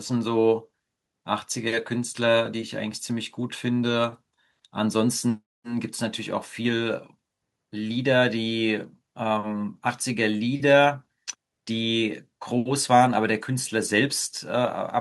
sind so 80er Künstler, die ich eigentlich ziemlich gut finde. Ansonsten gibt es natürlich auch viel Lieder, die ähm, 80er Lieder. die groß waren, aber der Künstler selbst, äh, abgesehen